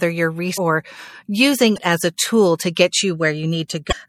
you're researching or using as a tool to get you where you need to